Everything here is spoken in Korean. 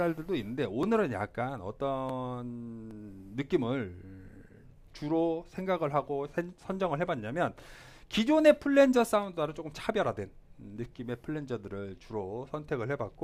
페달들도 있는데 오늘은 약간 어떤 느낌을 주로 생각을 하고 선, 정을 해봤냐면 기존의 플랜저 사운드와는 조금 차별화된 느낌의 플랜저들을 주로 선택을 해봤고